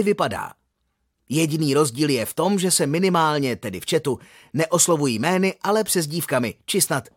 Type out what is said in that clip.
vypadá. Jediný rozdíl je v tom, že se minimálně, tedy v četu, neoslovují jmény, ale přes dívkami, či snad